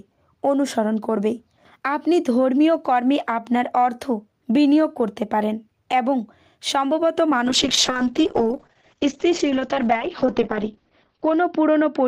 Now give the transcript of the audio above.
অনুসরণ করবে আপনি ধর্মীয় কর্মে আপনার অর্থ বিনিয়োগ করতে পারেন এবং সম্ভবত মানসিক শান্তি ও স্থিতিশীলতার ব্যয় হতে পারে কোনো পুরনো